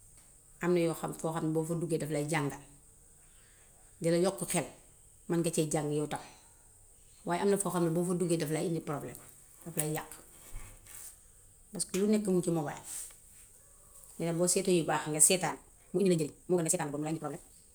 am yoo xam, foo xam boo fa duggee daf lay jàngal di la yokku xel. Man nga cee jàng yow tam. Waaye am na foo xam boo fa duggee daf lay undil problème. Daf lay yàq paska lu nekk muŋ ci mobile. Boo setee yu baax yi nga seetaan ko, mu undil la njëriñ, moo gën nga seetaan lu bon mu lay undil problème.